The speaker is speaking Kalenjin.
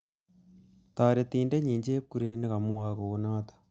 Taretindet nyi chepkurui nekamwae kounoto